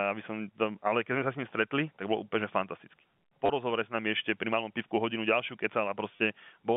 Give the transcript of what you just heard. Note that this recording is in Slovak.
aby som to, ale keď sme sa s ním stretli, tak bolo úplne fantasticky. Po rozhovore s nami ešte pri malom pivku hodinu ďalšiu kecal a proste bolo